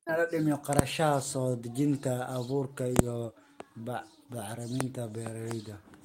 In la dhimo kharashka soo dejinta abuurka iyo bacriminta beeralayda.